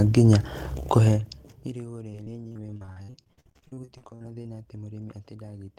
nginya kũhe irigũ rĩenyewe maĩ, rĩu gũtikoragwo na thĩna atĩ mũrĩmi gũtinda